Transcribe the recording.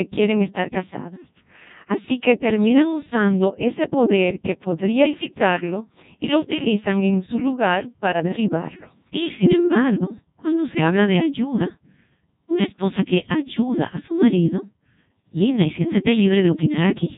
quieren estar casadas. Así que terminan usando ese poder que podría edificarlo y lo utilizan en su lugar para derribarlo. Y sin embargo, cuando se habla de ayuda, una esposa que ayuda a su marido, Linda, y siéntete libre de opinar aquí,